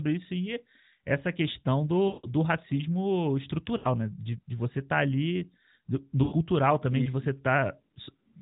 isso e essa questão do, do racismo estrutural, né? De, de você estar tá ali, do, do, cultural também, e... de você estar. Tá,